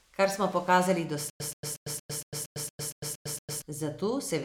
Kar smo pokazali doslej, zato se